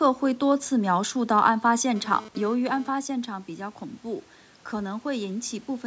客会多次描述到案发现场，由于案发现场比较恐怖，可能会引起部分